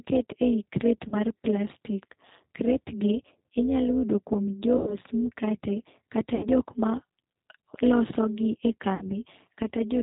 moket eyi kret mar plastik. Kret gi inyalo yudo kuom jo us mkate kata jok ma sologi e kambi kata